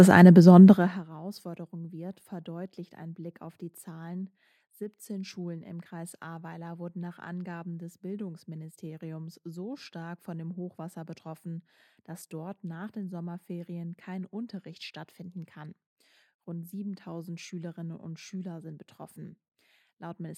es eine besondere Herausforderung wird, verdeutlicht ein Blick auf die Zahlen. 17 Schulen im Kreis Ahrweiler wurden nach Angaben des Bildungsministeriums so stark von dem Hochwasser betroffen, dass dort nach den Sommerferien kein Unterricht stattfinden kann. Rund 7000 Schülerinnen und Schüler sind betroffen. Laut